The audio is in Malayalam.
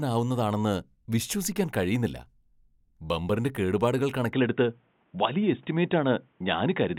താങ്ങാനാവുന്നതാണെന്ന് വിശ്വസിക്കാൻ കഴിയുന്നില്ല! ബമ്പറിന്റെ കേടുപാടുകൾ കണക്കിലെടുത്ത് വലിയ എസ്റ്റിമേറ്റാണ് ഞാന് കരുതിയേ.